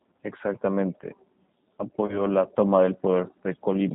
exactamente, apoyó la toma del poder de Kolingba.